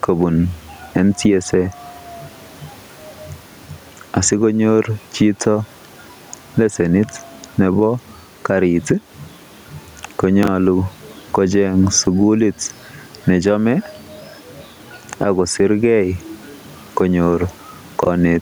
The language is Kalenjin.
kobun NTSA, asikonyor chito lesenit nebo karit konyolu kocheng sukulit nechome ak kosir ge konyor